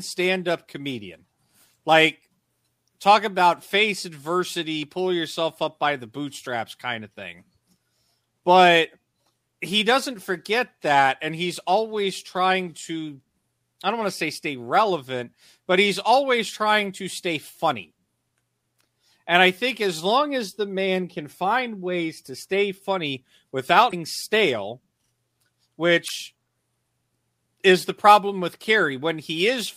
stand up comedian. Like, talk about face adversity, pull yourself up by the bootstraps kind of thing. But he doesn't forget that. And he's always trying to, I don't want to say stay relevant, but he's always trying to stay funny. And I think as long as the man can find ways to stay funny without stale, which is the problem with Carey. When he is